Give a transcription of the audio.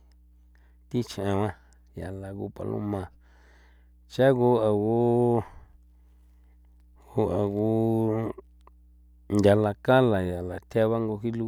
thi ch'e gua yala gu paloma cha gu a gu ju a gu nthala kala yala theba ngu ji